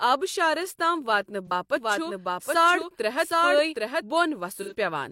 آبشارَس تام واتنہٕ باپتھ چھُ ساڑ ترہتھ پٲے بۄن وَسُن پٮ۪وان۔